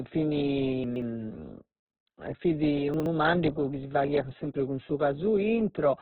fin fit unu mandigu chi si faghiat sempre cun su casu intro